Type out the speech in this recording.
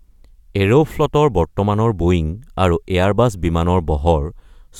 এৰোফ্লটৰ বৰ্তমানৰ বোয়িং আৰু এয়াৰবাছ বিমানৰ বহৰ ছোভিয়েট